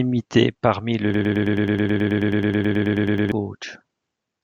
l'unanimité parmi le coach.